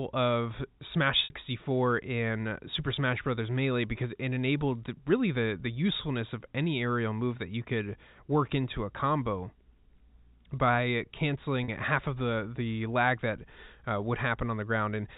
of Smash 64 in Super Smash Bros. Melee because it enabled the, really the, the usefulness of any aerial move that you could work into a combo by canceling half of the the lag that uh, would happen on the ground and